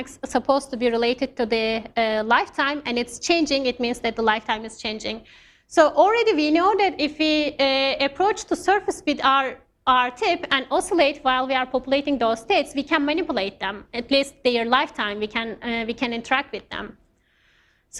max is supposed to be related to the uh, lifetime, and it's changing. It means that the lifetime is changing. So already we know that if we uh, approach the surface with our, our tip and oscillate while we are populating those states, we can manipulate them, at least their lifetime. We can, uh, we can interact with them.